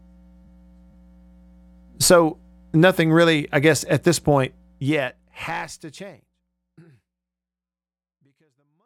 So nothing really, I guess, at this point yet has to change because the